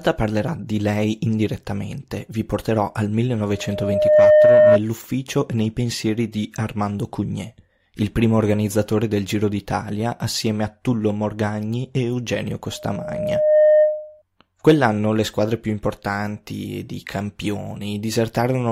parlerà di lei indirettamente, vi porterò al 1924 nell'ufficio e nei pensieri di Armando Cugnet, il primo organizzatore del Giro d'Italia assieme a Tullo Morgagni e Eugenio Costamagna. Quell'anno le squadre più importanti ed i campioni disertarono